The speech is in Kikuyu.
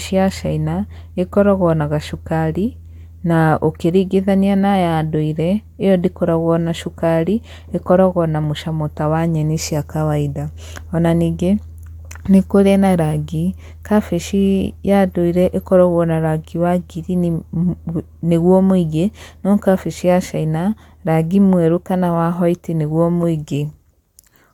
ya caina ĩkoragwo na gacukari, na ũkĩringithania na ya ndũire, ĩyo ndĩkoragwo na cukari, ĩkoragwo na mũcamo ta wa nyeni cia kawainda. Ona ningĩ nĩ kũrĩ na rangi, kabici ya ndũire ĩkoragwo na rangi wa ngirini nĩguo mũingĩ, no kabici ya caina, rangi mwerũ kana wa hwaiti nĩguo mũingĩ.